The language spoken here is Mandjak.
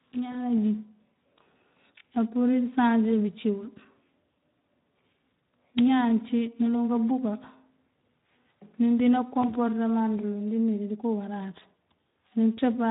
Ñaan najín apurir pësansir bëcí wul. Ñaan cí naloŋ kabúka nëbin komporëtëman dëloŋ dímeedí dëko waráaţ, nëţëpáa